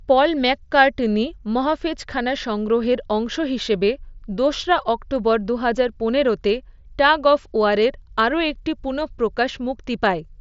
পল McCartney মহাফেজখানা সংগ্রহের অংশ হিসেবে, দোসরা অক্টোবর দুহাজার পনেরোতে টাগ অফ ওয়ারের আরও একটি পুনঃপ্রকাশ মুক্তি পায়।